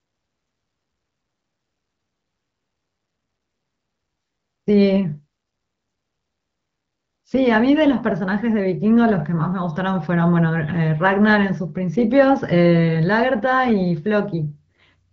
sí. Sí, a mí de los personajes de Vikingo los que más me gustaron fueron, bueno, eh, Ragnar en sus principios, eh, Lagertha y Floki.